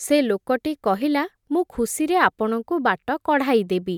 ସେ ଲୋକଟି କହିଲା, ମୁଁ ଖୁସିରେ ଆପଣଙ୍କୁ ବାଟ କଢ଼ାଇଦେବି ।